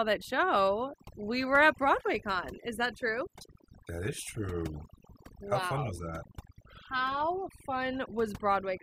that show, we were at Broadway Con. Is that true? That is true. Wow. How fun was that? How fun was Broadway